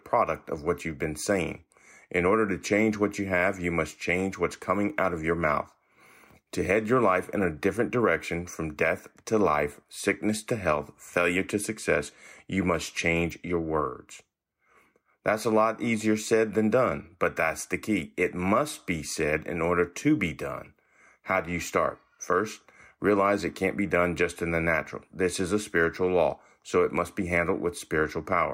product of what you've been saying. In order to change what you have, you must change what's coming out of your mouth. To head your life in a different direction from death to life, sickness to health, failure to success, you must change your words. That's a lot easier said than done, but that's the key. It must be said in order to be done. How do you start? First, Realize it can't be done just in the natural. This is a spiritual law, so it must be handled with spiritual power.